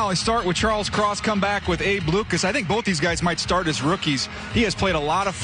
I start with Charles Cross, come back with Abe Lucas. I think both these guys might start as rookies. He has played a lot of